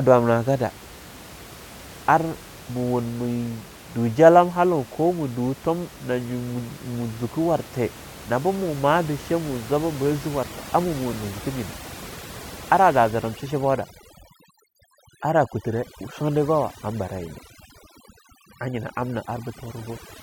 dwamna gadah, ar me wun me du jalam halun ko me du tum wun me zuke warte nabu ma du shamu zwaba ba ze wartha, a mu ma wun ma zuke nyi dah, ara za zirem shishibodah ara kuthera sundigawa am bara ye nyo a nyina amna ar bah turu bu